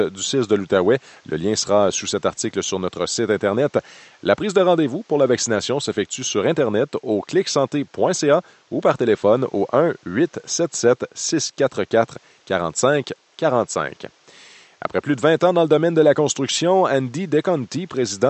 du CIS de l'Outaouais. Le lien sera sous cet article sur notre site Internet. La prise de rendez-vous pour la vaccination s'effectue sur Internet au clicsanté.ca ou par téléphone au 1-877-644-4545. Après plus de 20 ans dans le domaine de la construction, Andy DeConti, président